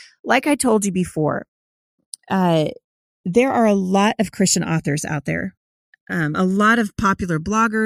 Like I told you before, uh, there are a lot of Christian authors out there, um, a lot of popular bloggers,